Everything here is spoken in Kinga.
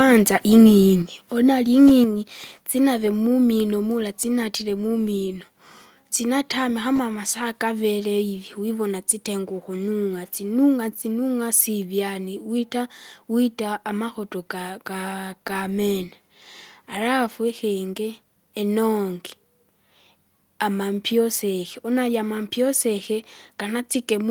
ing'ing'i, unali ing'ing'i, sinave mumino mula sinatire mumino. Sinatama kama amasaa gaviri ivi wivona sitenge ukunung'a sinung'a sivyani wita, wita amakoto ga- ga- gamine. Alafu ikingi, inongi, amampusiki, une ajamampyusiki, ganatsike